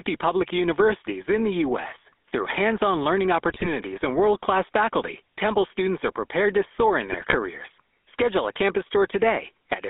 50 public universities in the U.S. Through hands on learning opportunities and world class faculty, Temple students are prepared to soar in their careers. Schedule a campus tour today at